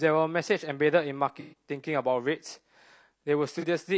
there were a message embedded in market thinking about rates they would studiously